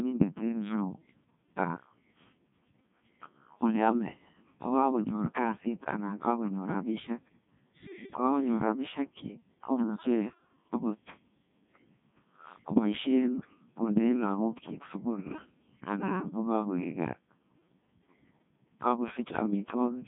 temindet en ireyu oleyame AK kasit anan kokakonyor rabishek chik akomuche okot kobaishen kondeyenblagok chik sukul anan kokakoik ana kosich amitwakik